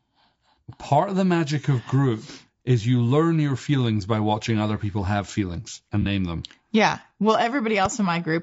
Part of the magic of group is you learn your feelings by watching other people have feelings and name them. Yeah. Well, everybody else in my group